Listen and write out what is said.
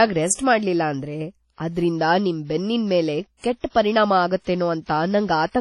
rest ಮಾಡ್ಲಿಲ್ಲ ಅಂದ್ರೆ ಅದ್ರಿಂದ ನಿಮ್‌ ಬೆನ್ನಿನ್‌ ಮೇಲೆ ಕೆಟ್‌ ಪರಿಣಾಮ ಆಗತ್ತೇನೋ ಅಂತ ನಂಗ್‌ ಆತಂಕ